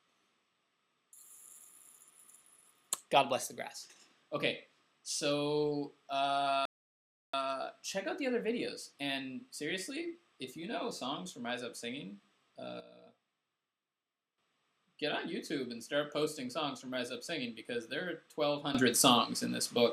God Bless the Grass. Okay, so uh, check out the other videos. And seriously, if you know songs from Rise Up Singing, uh, get on YouTube and start posting songs from Rise Up Singing because there are 1,200 songs in this book,